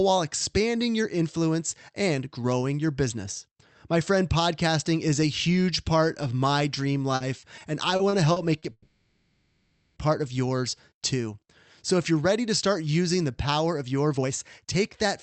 while expanding your influence and growing your business. My friend, podcasting is a huge part of my dream life, and I want to help make it part of yours too. So if you're ready to start using the power of your voice, take that